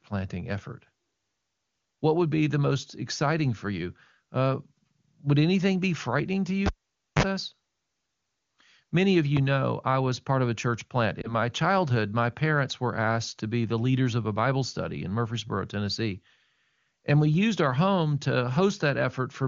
planting effort? What would be the most exciting for you? Uh, would anything be frightening to you process? Many of you know I was part of a church plant. In my childhood, my parents were asked to be the leaders of a Bible study in Murfreesboro, Tennessee. And we used our home to host that effort for